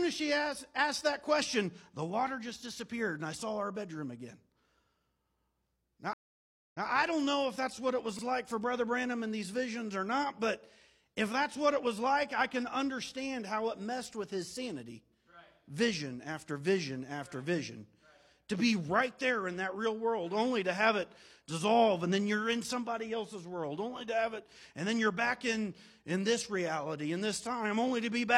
as she asked, asked, that question, the water just disappeared and I saw our bedroom again. Now, I don't know if that's what it was like for Brother Branham in these visions or not, but if that's what it was like, I can understand how it messed with his sanity. Right. Vision after vision after right. vision. Right. To be right there in that real world, only to have it dissolve, and then you're in somebody else's world, only to have it, and then you're back in, in this reality, in this time, only to be